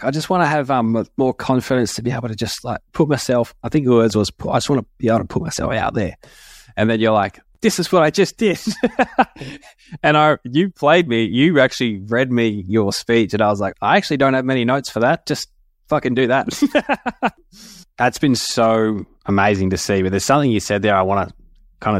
I just want to have um more confidence to be able to just like put myself. I think the words was, I just want to be able to put myself out there. And then you're like, this is what I just did. and I, you played me. You actually read me your speech, and I was like, I actually don't have many notes for that. Just fucking do that. That's been so amazing to see. But there's something you said there. I want to kind of